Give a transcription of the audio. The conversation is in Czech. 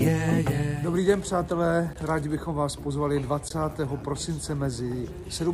Yeah, yeah. Dobrý den, přátelé. Rádi bychom vás pozvali 20. prosince mezi